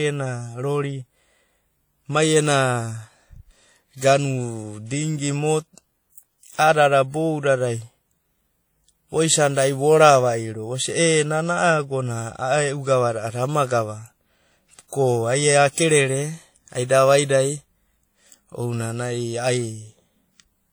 ena rori, mai ena dingi moto a'adada boudadai voisanda ai vora va'iro e nana a'a agonai e'u gavada a'ada ama gavako ai akerere ai davaidai ounanai ai